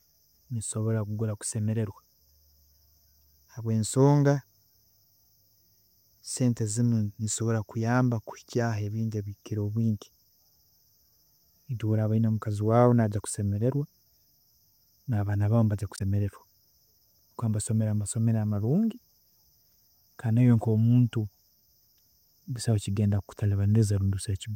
nizisobola kugura kusemererwa habwensonga sente zinu nizisobola kukuyamba kukuhikyaaho ebintu ebikukira obwingi, nti obu oraaba oyina mukazi waawe naija kusemererwa kandi n'abaana baawe nibaija kusemererwa habwokuba nibasomera mumasomero amarungi kandi naiwe nk'omuntu busaho ekikugenda kukutaribaniza ngu nikigenda